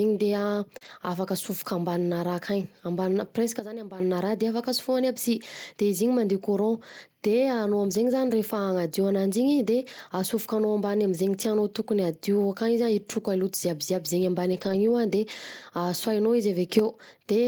iny de an afaka asofoka ambanina raha akany presque zany ambanina raha de afaka isofohany aby si, De izy iny mandeha courant de anao am'zegny rehefa hanadio ananjy iny de asofokanao ambany amin'ny zegny tianao tokony hadio akany izy an hitroka loto jiabijiaby zegny ambany akany io de soahanao izy avekeo de